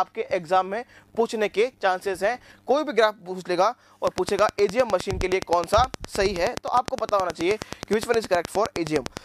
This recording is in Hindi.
आपके एग्जाम में पूछने के चांसेस हैं कोई भी ग्राफ पूछ लेगा और पूछेगा ए मशीन के लिए कौन सा सही है तो आपको पता होना चाहिए कि which one is correct for AGM